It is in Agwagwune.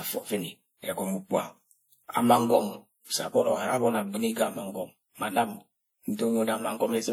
afẹ ovini ẹgọmọ Okpuga Amangọm, usagọrọ abọni agb̵ini ga aman'gọm. Ma nam ndomoni amangọm ga ez̵iba